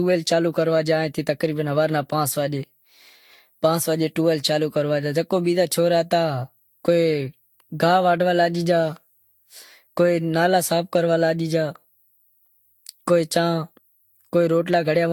ویل چالو کروا جائیں، بیزا جکو چھورا ہتا کوئی گاہ واڈھوا لاگی گیا کو نالا صاف کروا لاگی گیا کوئی چاں کوئی روٹلا گھڑیا